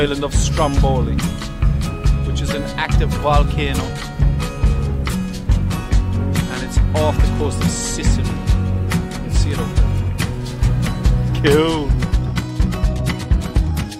island of Stromboli, which is an active volcano. And it's off the coast of Sicily. You can see it over there. Cool.